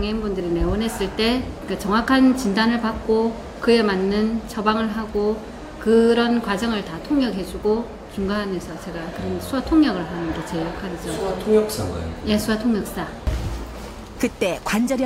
장애인분들이 내원했을 때 그 정확한 진단을 받고 그에 맞는 처방을 하고 그런 과정을 다 통역해주고 중간에서 제가 그런 수화 통역을 하는 게 제 역할이죠. 수화 통역사가요? 예, 수화 통역사. 그때 관절이